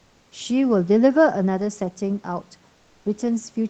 she will deliver another setting out Britain's future